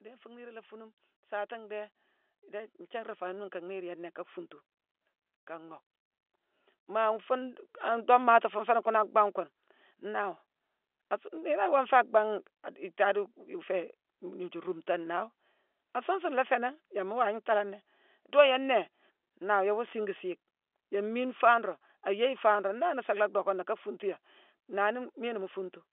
Adééne fuu niirane ila fuunume saata ndhéé, idéé njanrafaanime ka nhiir yééne nnéé ka fuuntu, ka nhock. Maa fuune an dhoodemaati fuune fééni kuuna a bhangh kune, naawu. Asu-niirane iwoo nféé ak bangh-ad-itaade iféé gnooju ruumetane, naawu. Asuun sune laa féénangh yama waagna ntaalani. Dhoo yééne nnéé, naawu yéé woo siigi siig. Yéé miine faa nroog, ayééye fan roog. Naala nuu suula dhocka nnéé ka fuuntu yéé? Naawu nii miina mu fuuntu.